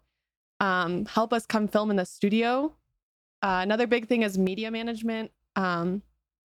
um, help us come film in the studio. Uh, another big thing is media management. Um,